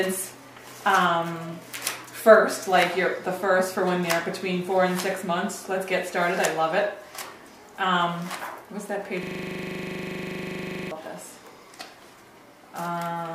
um, first, like your, the first for when they're between four and six months. Let's get started. I love it. Um, what's that page love this. Um,